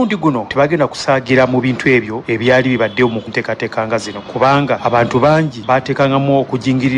guno tebagenda kusaagira mu bintu ebyo ebyali bibaddewo mu kuteekateeka nga zino kubanga abantu bangi baateekangamu okujingirira